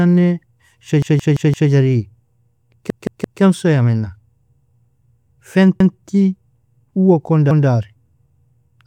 nane shejaerie kemso yamenna, fenti ouwe kon dare,